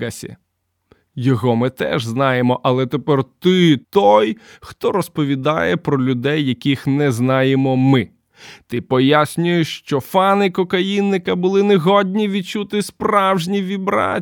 Його ми теж знаємо, але тепер ти той, хто розповідає про людей, яких не знаємо ми. Ти пояснюєш, що фани кокаїнника були негодні відчути справжні вібрації,